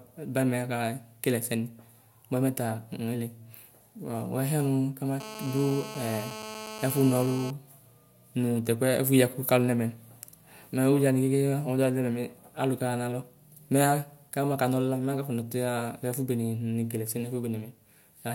ba ɛmɛ mɛ akekele ɛsɛnɩ bʋa ɛmɛ taa ŋnŋn ele ̌̌̄wahia nʋ kamadʋ ɛfʋ na ɔlʋ nʋ tɛkʋɛ ɛfʋyɩ ɛkʋ nʋ ɛmɛ mɛ ʋdzanɩ keke dola dʋ ɛmɛ mɛ alʋ kaɣa nʋ alɔ mɛ akan ɔlʋ la mɛ kafana tʋɣa ɛsɛ nʋ ɛfʋ benenɩ mɛ